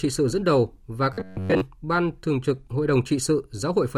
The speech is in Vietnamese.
trị sự dẫn đầu và các thành viên Ban thường trực Hội đồng trị sự Giáo hội Phật